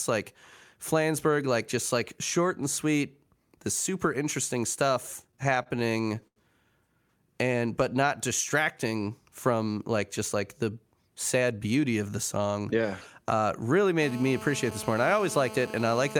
like Flansburgh, like just like short and sweet, the super interesting stuff happening, and but not distracting from like just like the sad beauty of the song. Yeah, uh, really made me appreciate this more, and I always liked it, and I like that Flansburgh